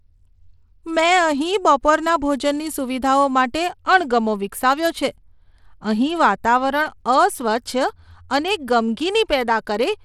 મેં અહીં બપોરના ભોજનની સુવિધાઓ માટે અણગમો વિકસાવ્યો છે અહીં વાતાવરણ અસ્વચ્છ અને ગમગીની પેદા કરે